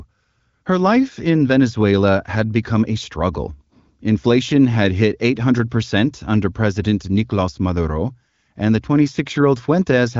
Her life in Venezuela had become a struggle. Inflation had hit 800% under President Nicolas Maduro, and the 26 year old Fuentes